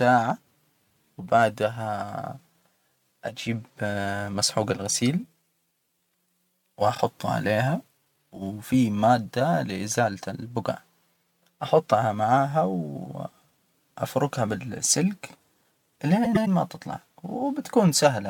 ساعة، وبعدها، أجيب مسحوج الغسيل، وأحطه عليها، وفيه مادة لإزالة البجع أحطها معاها، و أفركها بالسلك إلين ما تطلع وبتكون سهلة،